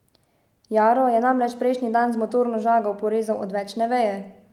Jaro je namreč prejšnji dan z motorno žago porezal odvečne veje.